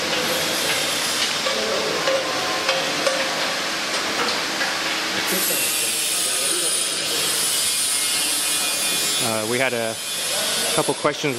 Uh, we had a couple questions